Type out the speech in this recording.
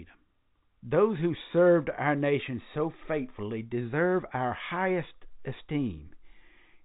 Those who served our nation so faithfully deserve our highest esteem.